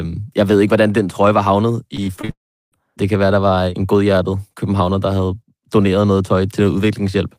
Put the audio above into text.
jeg ved ikke, hvordan den trøje var havnet i Freetown. Det kan være, der var en godhjertet københavner, der havde doneret noget tøj til udviklingshjælp.